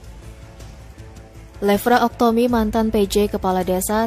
Levra Oktomi, mantan PJ Kepala Desa,